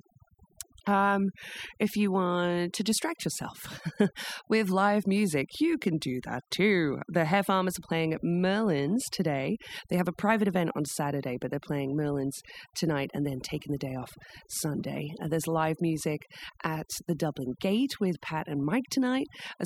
Um, if you want to distract yourself with live music, you can do that too. The Hair Farmers are playing at Merlin's today. They have a private event on Saturday, but they're playing Merlin's tonight and then taking the day off Sunday. Uh, there's live music at the Dublin Gate with Pat and Mike tonight, as